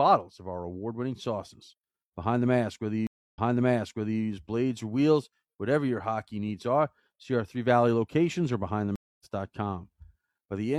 bottles of our award winning sauces. Behind the mask, whether you use blades or wheels, whatever your hockey needs are, see our Three Valley locations or behindthemask.com. By the